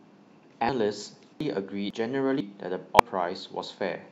analysts generally agreed that the price was fair